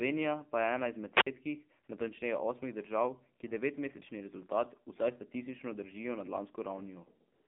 Slovenija pa je ena izmed redkih, natančneje osmih držav, ki devetmesečni rezultat vsaj statistično držijo nad lansko ravnjo.